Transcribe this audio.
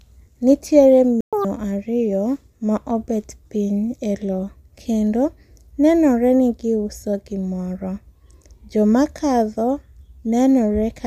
Nitiere miyo ariyo maobet piny e loo, kendo nenore ni giuso gimoro. Jomakadho nenore